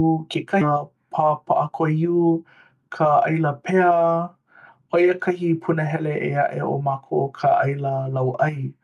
kekahi pāpapa koiū, ka ʻaila pea ʻoia kahi punahele ʻē aʻe o mākou ka ʻaila lauʻai